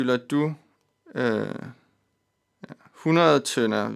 du? Øh, 100 tønder